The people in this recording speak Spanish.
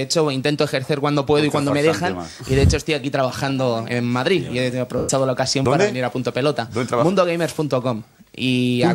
hecho intento ejercer cuando puedo y cuando me dejan y de hecho estoy aquí trabajando en Madrid y he aprovechado la ocasión para venir a punto pelota. Mundogamers.com y